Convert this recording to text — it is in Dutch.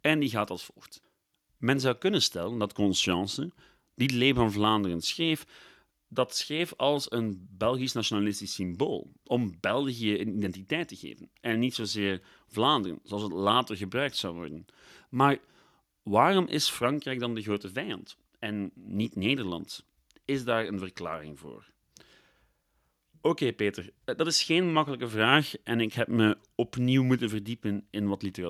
En die gaat als volgt. Men zou kunnen stellen dat Conscience, die het van Vlaanderen schreef, dat schreef als een Belgisch nationalistisch symbool, om België een identiteit te geven. En niet zozeer Vlaanderen, zoals het later gebruikt zou worden. Maar waarom is Frankrijk dan de grote vijand en niet Nederland? Is daar een verklaring voor? Oké, Peter, eh, dat is geen makkelijke vraag en ik heb me opnieuw moeten verdiepen in wat